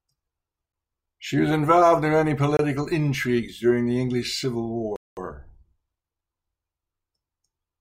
She was involved in many political intrigues during the English Civil War.